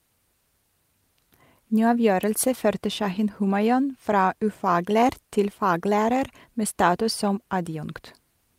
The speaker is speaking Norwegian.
Ny avgjørelse førte Shahin Homayoun fra ufaglært til faglærer med status som adjunkt.